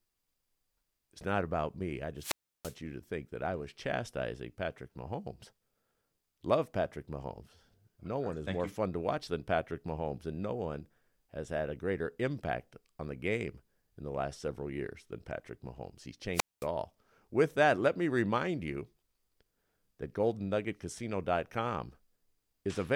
It's not about me. I just you to think that I was chastising Patrick Mahomes. Love Patrick Mahomes. No one is Thank more you. fun to watch than Patrick Mahomes, and no one has had a greater impact on the game in the last several years than Patrick Mahomes. He's changed all. With that, let me remind you that GoldenNuggetCasino.com is